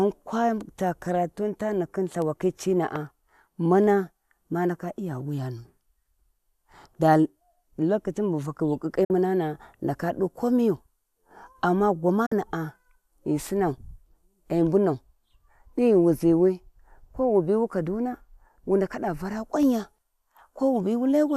ghen kwa ta karatuni khin lthawaki ana`a munna wa ndaka iya wiyanu da lokaci wu takhin wa kikkimunana`a ghi ndaka du ko miyu amm gwamana`a ghi sinau ai mbunan di ghiwu ziwi ko wu biwu kadana wu ndaka da vara